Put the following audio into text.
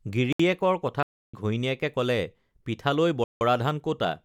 গিৰিয়েকৰ কথা ঘৈণীয়েকে ক'লে পিঠালৈ বৰাধান ক'তা